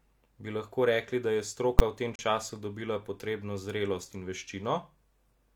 Bi lahko rekli, da je stroka v tem času dobila potrebno zrelost in veščino?